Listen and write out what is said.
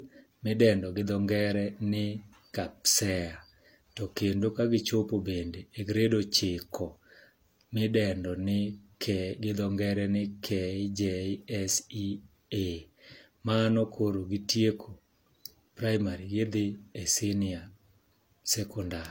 midendo gi dho ngere ni KAPSEA to kendo ka gichope bende e grade ochiko midendo ni gi dho ngere ni KJSEA .Mano koro gitieko praimari kidhi e senior sekondar